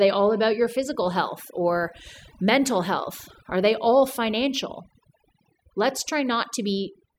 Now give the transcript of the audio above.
they all about your physical health or mental health? Are they all financial? Let's try not to be